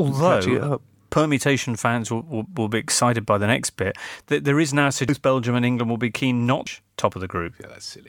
Although permutation fans will, will, will, be excited by the next bit. There is now a suggestion both Belgium and England will be keen not finish top of the group. Yeah, that's silly.